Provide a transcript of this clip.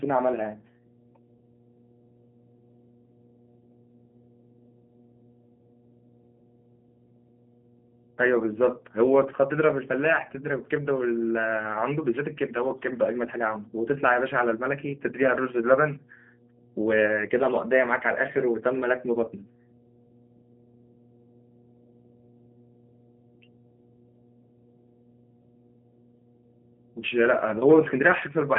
فينا عملها يعني ايوه بالظبط هو تخ- تضرب الفلاح تضرب الكبده وال... عنده بالذات الكبده هو الكبده اجمد حاجه عنده وتطلع يا باشا على الملكي تدريها الرز بلبن وكده مقضيه معاك على الاخر وتم لكم بطنك مش لا ده هو اسكندريه عشان في البحر